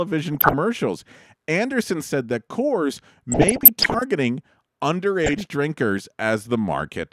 television commercials Anderson said that Coors may be targeting underage drinkers as the market